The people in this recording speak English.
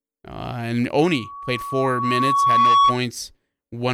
Uh, and Oni played four minutes, had no points, one